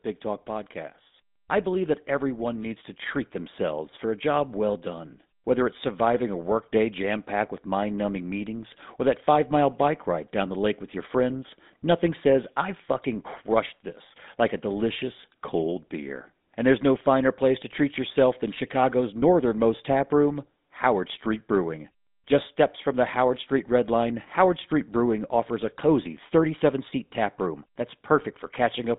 Big Talk Podcasts. I believe that everyone needs to treat themselves for a job well done. Whether it's surviving a workday jam packed with mind numbing meetings or that five mile bike ride down the lake with your friends, nothing says, I fucking crushed this like a delicious cold beer. And there's no finer place to treat yourself than Chicago's northernmost taproom, Howard Street Brewing. Just steps from the Howard Street Red Line, Howard Street Brewing offers a cozy 37 seat tap room that's perfect for catching up